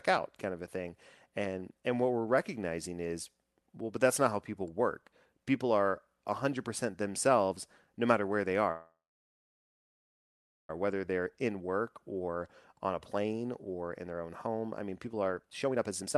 out kind of a thing and and what we're recognizing is well but that's not how people work people are 100% themselves no matter where they are whether they're in work or on a plane or in their own home i mean people are showing up as themselves